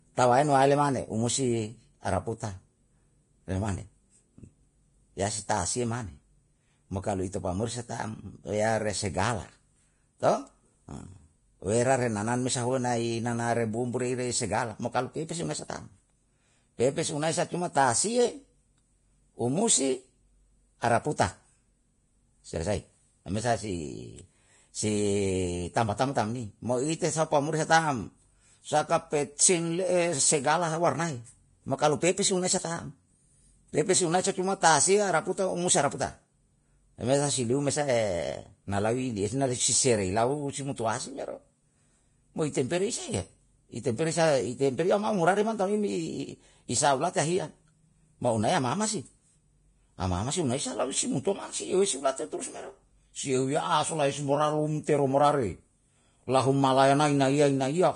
Tawaen waele mane umusi araputa re mane yasi ta'sie mane mokalu ite pamusa tam yare segala to? wera re nanan me suwe nai nanare bumbu re iren segala mau pepesi se me tam, pepesi unai cuma tasie, umusi, araputa, selesai. pemesa si si tamba tam ni, mo ite saha pamuri he tam saka petsi le'e, segala hal warnai, mo kalu pepesi unai sa ta, pepesi unai sa cuma tasiya, araputa, umusi, araputa, pemesa si liu me sa e na lawi liese na seri lau isismutuasi ne mero, mo itemperi saie, itemperi sae itemperi amao morari man tau imisaulata hiya maunae ama ama si, ama ama si unai sala u si mutua man si yo he si ulate turus me ro, si euya'a soleyesi moraru umteroo morare, lahum malayanai inaiya inaiya